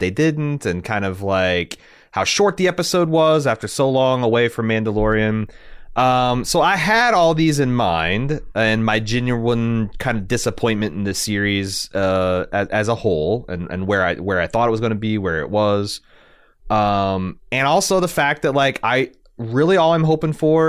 they didn't and kind of like how short the episode was after so long away from Mandalorian. Um, so I had all these in mind, and my genuine kind of disappointment in the series uh, as, as, a whole, and, and where I where I thought it was going to be, where it was, um, and also the fact that like I really all I'm hoping for